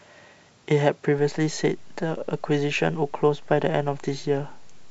it had previously said the acquisition would close by the end of this year